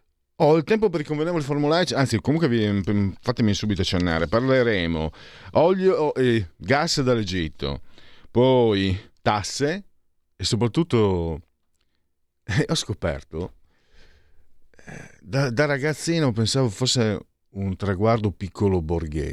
Ho il tempo per il formulario, anzi comunque vi, mm, fatemi subito accennare, parleremo olio e eh, gas dall'Egitto, poi tasse e soprattutto eh, ho scoperto, eh, da, da ragazzino pensavo fosse un traguardo piccolo borghese,